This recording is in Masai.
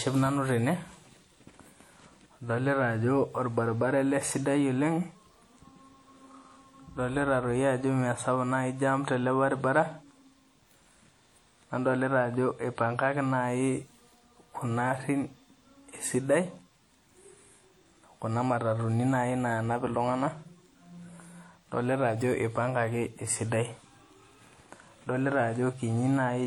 nanu tene adolita ajo orbaribara ele sidai oleng , adolita ajo mmeesapuk naji jamtele baribara, nadolta ajo ipangaki nai kuna arin esidai , kuna matatuni naji nanap iltunganak , adolta ajo ipangaki esidai . Adolita ajo kini nai